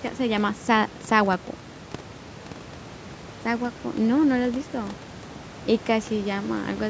se llama Sa- Sawako. Sawako, no, no la has visto. Y llama algo